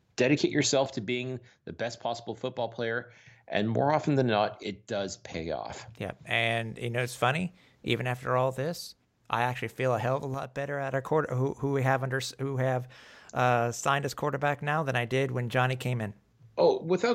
dedicate yourself to being the best possible football player and more often than not it does pay off. Yeah. And you know it's funny, even after all this, I actually feel a hell of a lot better at our quarter who, who we have under who have uh, signed as quarterback now than I did when Johnny came in. Oh, without